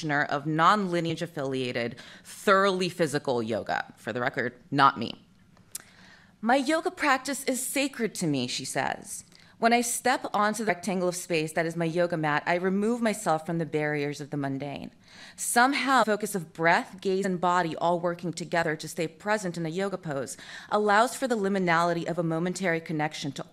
of non lineage affiliated, thoroughly physical yoga. For the record, not me. My yoga practice is sacred to me, she says. When I step onto the rectangle of space that is my yoga mat, I remove myself from the barriers of the mundane. Somehow, focus of breath, gaze, and body all working together to stay present in a yoga pose allows for the liminality of a momentary connection to